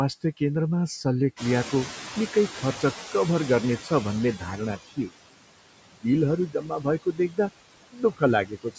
स्वास्थ्य केन्द्रमा शल्यक्रियाको निकै खर्च कभर गर्नेछ भन्ने धारणा थियो। बिलहरू जम्मा भएको देख्दा दुःख लागेको